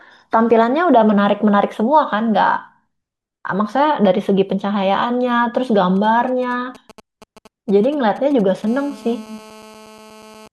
tampilannya udah menarik-menarik semua kan, nggak ah, maksudnya dari segi pencahayaannya, terus gambarnya. Jadi ngeliatnya juga seneng sih.